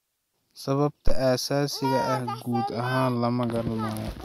Sababta asaasiga ah guud ahaan lama garanayo.